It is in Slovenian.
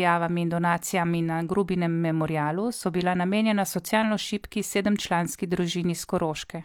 prijavami in donacijami na Grubinem memorialu so bila namenjena socialno šibki sedemčlanski družini s Koroške.